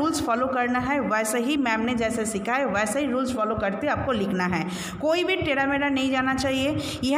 rules follow करना है वैसे ही मैम ने जैसे सिखाए वैसे ही रूल्स फॉलो करते आपको लिखना है कोई भी टेढ़ा तरह नहीं जाना चाहिए यह